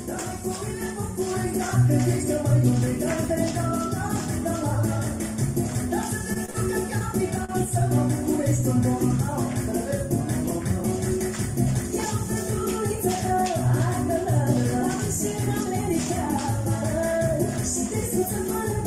She thinks it's a mother,